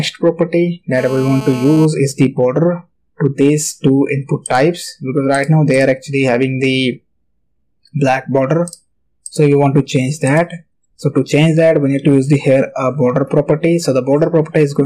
next property that we want to use is the border to these two input types because right now they are actually having the black border so you want to change that so to change that we need to use the here uh, border property so the border property is going